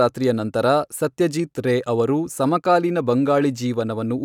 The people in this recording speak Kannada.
ರಾತ್ರಿಯ ನಂತರ ಸತ್ಯಜೀತ್ ರೇ ಅವರು ಸಮಕಾಲೀನ ಬಂಗಾಳಿ ಜೀವನವನ್ನು